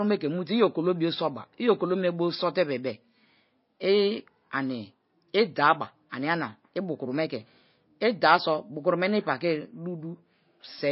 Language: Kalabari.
arume ke mute̱ iyokolobio soba iyokolobio sote bebe-e i ane i daba, ania-ania i bukuru me ke, i daso bukuru me paki dudu sein